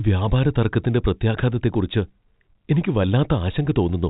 വ്യാപാരതർക്കത്തിന്റെ പ്രത്യാഘാതത്തെക്കുറിച്ച് എനിക്ക് വല്ലാത്ത ആശങ്ക തോന്നുന്നു.